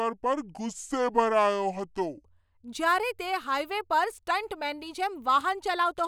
પર ગુસ્સે ભરાયો હતો જ્યારે તે હાઈવે પર સ્ટંટમેનની જેમ વાહન ચલાવતો